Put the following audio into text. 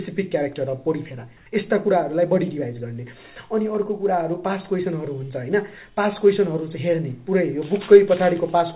specific character of Porifera यस्ता कुराहरूलाई बढी रिभाइज गर्ने अनि अर्को कुराहरू पास्ट क्वेसनहरू हुन्छ होइन पास्ट क्वेसनहरू चाहिँ हेर्ने पुरै यो बुककै पछाडिको पास्ट